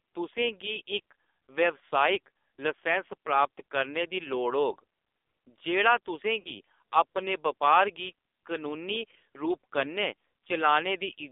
तुसें गी इक व्यावसायिक लसैंस्स प्राप्त करने दी लोड़ होग जेह्‌‌ड़ा तु'सें गी अपने बपार गी कनूनी रूप कन्नै चलाने दी